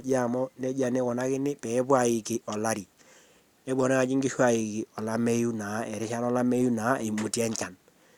amu neja duo eikunakini peepuo aiki olari, nepo naaji inkishu aiki olameiyu naa erishata olameiyu naa eimutie enchan,